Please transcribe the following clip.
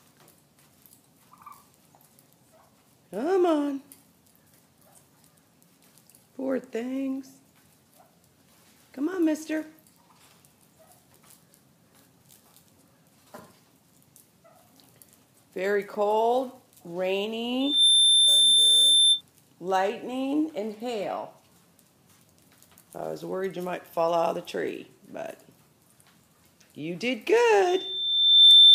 Come on. Poor things. Come on, mister. Very cold, rainy, thunder, lightning, and hail. I was worried you might fall out of the tree, but you did good.